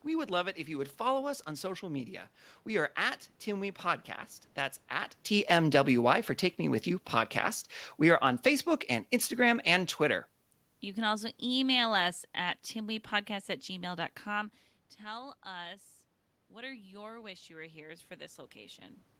We would love it if you would follow us on social media. We are at TimWee Podcast. That's at TMWY for Take Me With You Podcast. We are on Facebook and Instagram and Twitter. You can also email us at timweepodcast at gmail.com. Tell us what are your wish you were here for this location.